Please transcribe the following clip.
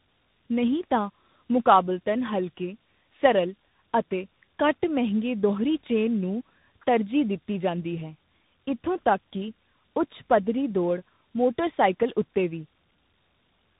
ਨਹੀਂ ਤਾਂ, ਮੁਕਾਬਲਤਨ ਹਲਕੇ, ਸਰਲ ਅਤੇ ਘੱਟ ਮਹਿੰਗੇ ਦੂਹਰੀ ਚੇਨ ਨੂੰ ਤਰਜੀਹ ਦਿੱਤੀ ਜਾਂਦੀ ਹੈ, ਇੱਥੋਂ ਤੱਕ ਕਿ ਉੱਚ ਪੱਧਰੀ ਦੌੜ ਮੋਟਰ ਸਾਈਕਲ ਉੱਤੇ ਵੀ।